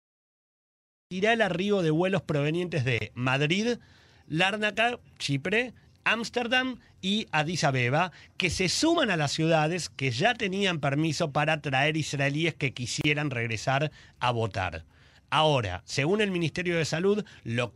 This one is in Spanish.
permitirá el arribo de vuelos provenientes de Madrid, Larnaca, Chipre, Ámsterdam y Addis Abeba, que se suman a las ciudades que ya tenían permiso para traer israelíes que quisieran regresar a votar. Ahora, según el Ministerio de Salud, lo